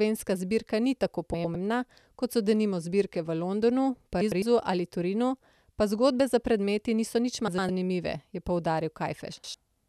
slovenska zbirka ni tako pomembna, kot so denimo zbirke v Londonu, Parizu ali Torinu, pa zgodbe za predmeti niso nič manj zanimive, je poudaril Kajfež.